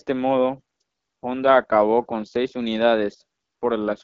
este modo, Honda acabó con seis unidades, por las